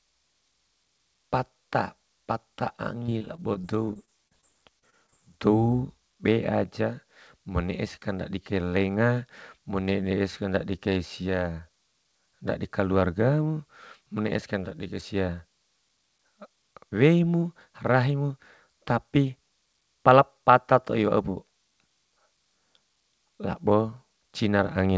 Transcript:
Pata, pata angi labo dau, dau be aja mane'es kandadi kain lenga, ma ma ne'e si kandadi kai sia ndadi keluarga mu, ma ne'esi kandadi kai sia weimu, rahimu tapi pala pata toi waup, labo cinar angina.